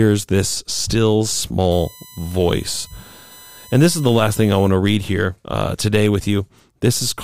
hears this still small voice. And this is the last thing I want to read here uh, today with you. This is